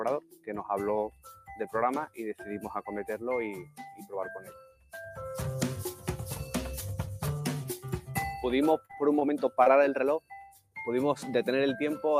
que nos habló del programa y decidimos acometerlo y probar con él. Pudimos por un momento parar el reloj, pudimos detener el tiempo,